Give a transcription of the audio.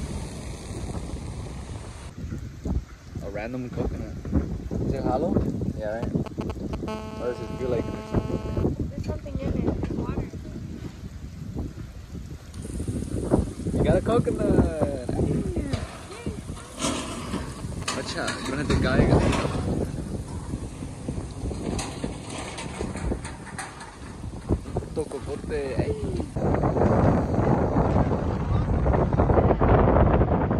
A random coconut. Is it hollow? Yeah, right. Why does it feel like there's something in it? There's something in it. There's water. You got a coconut. Watch out. you want to have to guy. Tococote. Hey.